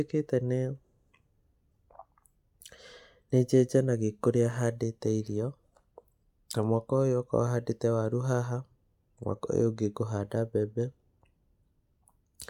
njĩkĩte nĩ ũũ, nĩ njenjanagia ũrĩa handĩte irio. Ta mwaka ũyũ okorwo handĩte waru haha mwaka ũyũ ũngĩ ngũhanda mbembe